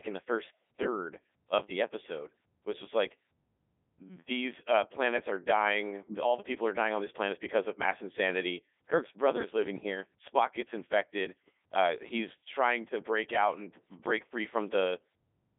in the first third of the episode, was just like these uh, planets are dying. All the people are dying on these planets because of mass insanity. Kirk's brother's living here. Spock gets infected. Uh, he's trying to break out and break free from the